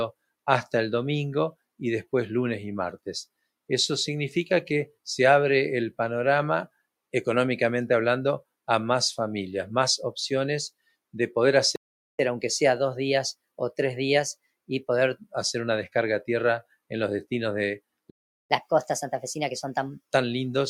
hasta el domingo y después lunes y martes. Eso significa que se abre el panorama, económicamente hablando, a más familias, más opciones de poder hacer, aunque sea dos días o tres días, y poder hacer una descarga a tierra en los destinos de las costas santafesinas que son tan, tan lindos